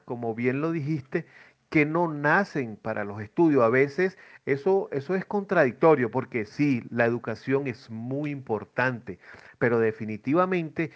como bien lo dijiste, que no nacen para los estudios. A veces eso, eso es contradictorio porque sí, la educación es muy importante, pero definitivamente